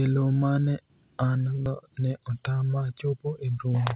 welo mane an ne otama chopo e romo